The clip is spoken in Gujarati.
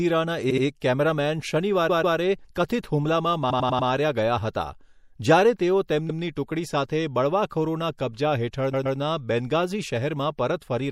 જઝીરાના એક કૅમેરામેન શનિવારે કથિત હુમલામાં માર્યા ગયા હતા, જ્યારે તેઓ તેમની ટુકડી સાથે બળવાખોરોના કબજા હેઠળના બેન્ગાઝી શહેરમાં પરત ફરી